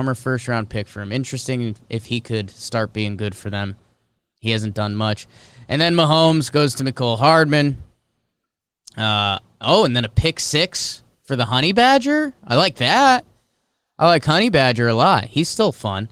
first round pick for him. Interesting if he could start being good for them. He hasn't done much. And then Mahomes goes to Mecole Hardman. Uh, oh, and then a pick six for the Honey Badger. I like that. I like Honey Badger a lot. He's still fun.